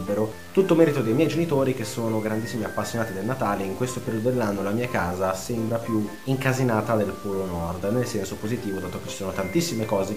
albero. Tutto merito dei miei genitori che sono grandissimi appassionati del Natale. In questo periodo dell'anno la mia casa sembra più incasinata del Polo Nord, nel senso positivo, dato che ci sono tantissime cose